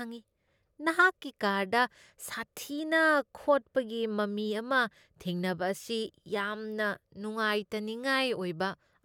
ꯈꯪꯢ ꯫ ꯅꯍꯥꯛꯀꯤ ꯀꯥꯔꯗ ꯁꯥꯊꯤꯅ ꯈꯣꯠꯄꯒꯤ ꯃꯃꯤ ꯑꯃ ꯊꯦꯡꯅꯕ ꯑꯁꯤ ꯌꯥꯝꯅ ꯅꯨꯡꯉꯥꯏꯇꯅꯤꯡꯉꯥꯏ ꯑꯣꯏꯕ